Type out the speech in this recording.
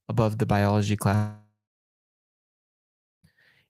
above the biology classroom